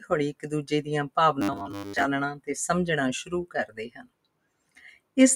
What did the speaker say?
ਹੌਲੀ-ਹੌਲੀ ਇੱਕ ਦੂਜੇ ਦੀਆਂ ਭਾਵਨਾਵਾਂ ਨੂੰ ਜਾਣਨਾ ਤੇ ਸਮਝਣਾ ਸ਼ੁਰੂ ਕਰਦੇ ਹਨ ਇਸ